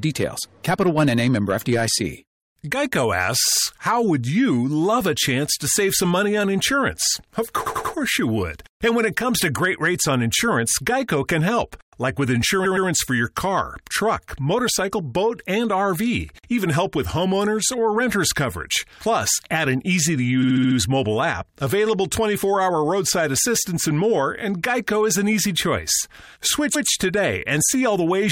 details. Capital One and a member FDIC. Geico asks, how would you love a chance to save some money on insurance? Of course you would. And when it comes to great rates on insurance, Geico can help like with insurance for your car, truck, motorcycle, boat, and RV. Even help with homeowners or renters coverage. Plus, add an easy to use mobile app, available 24 hour roadside assistance, and more, and Geico is an easy choice. Switch today and see all the ways